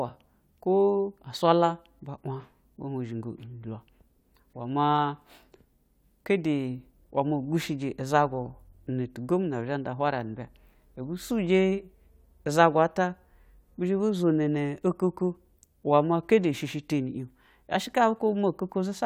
pa ko swalla ba wan bwo hungo án nh ulwa ma kɛ dɛ i wɛ ma sushijɛ izegu nu tatu gum nɛ abu za nda uhwa ra nɛ ibɛ, abu sujɛ, izagu ata ba zhabu zono ne oko ko i wɛ ma kɛda eshi shi tani inoua shɛ koabu kuba ma, akoko zabao,